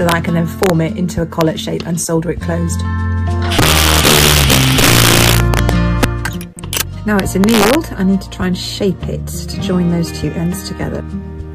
that I can then form it into a collet shape and solder it closed. Now it's annealed, I need to try and shape it to join those two ends together.